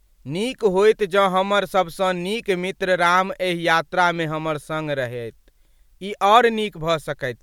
नीक होइत जँ हमर सबसँ नीक मित्र राम एहि यात्रामे हमर सङ्ग रहैत। ई आर नीक भऽ सकैत